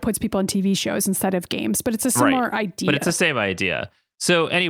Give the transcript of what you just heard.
puts people in TV shows instead of games, but it's a similar right. idea. But it's the same idea. So